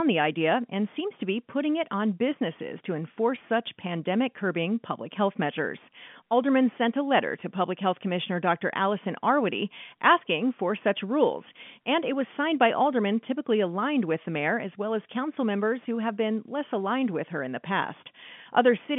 the idea and seems to be putting it on businesses to enforce such pandemic curbing public health measures. Aldermen sent a letter to Public Health Commissioner Dr. Allison Arwady asking for such rules, and it was signed by aldermen typically aligned with the mayor as well as council members who who have been less aligned with her in the past. Other cities